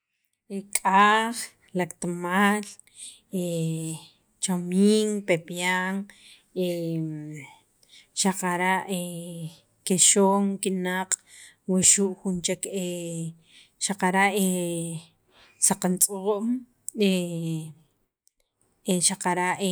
k'aj, laktamaal, chomin, pepian xaqara' kexon, kinaq' wuxu' jun chek xaqara' saqantz'om xaqara'